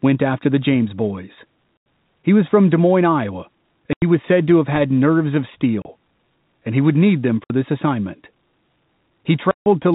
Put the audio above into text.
went after the James boys. He was from Des Moines, Iowa, and he was said to have had nerves of steel, and he would need them for this assignment. He traveled to